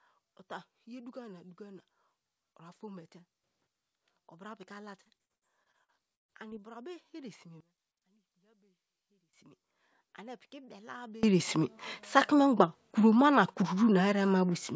o ta ye duga-a na duga a na o a fombafe, obra piki alafe ani bra, be eresime me ane ibiye be ye eresime ane piki belara be eresime saki mengba kuroma na kuru-ru na erebo ma bo sime te